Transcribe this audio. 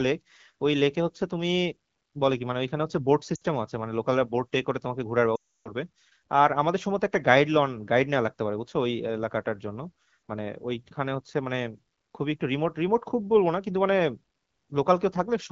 lake ওই লেকে হচ্ছে তুমি বলে কি মানে ওইখানে হচ্ছে বোট সিস্টেম আছে মানে লোকালরা বোট টে করে তোমাকে ঘোরার করবে আর আমাদের সম্ভবত একটা গাইড লন গাইড নেওয়া লাগতে পারে বুঝছো ওই এলাকাটার জন্য মানে ওইখানে হচ্ছে মানে খুবই একটু রিমোট রিমোট খুব বলবো না কিন্তু মানে লোকাল কেউ থাকলে